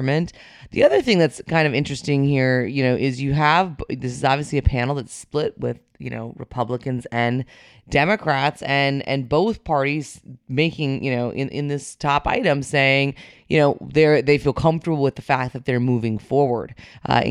Department. The other thing that's kind of interesting here, you know, is you have this is obviously a panel that's split with you know Republicans and Democrats and and both parties making you know in in this top item saying you know, they they feel comfortable with the fact that they're moving forward, uh,